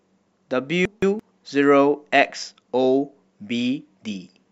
W zero X O B D